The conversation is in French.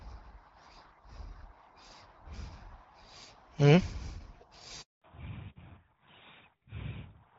Mhm.